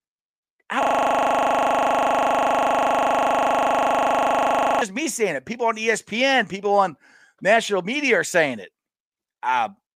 just me saying it. People on ESPN, people on national media are saying it. Uh,